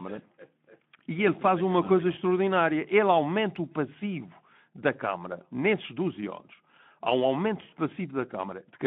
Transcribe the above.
Câmara e ele faz uma coisa extraordinária. Ele aumenta o passivo da Câmara nesses 12 anos há um aumento de passivo da Câmara de